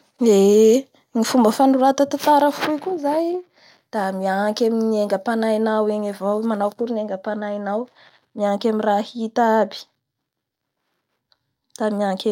Eeee! Ny fomba fanorata tatara foko io zay da miaky amin'ny egnamapanahianao egny avao, manaoa akory ny egapanahainao, miaky amin'ny raha hita aby, da miakay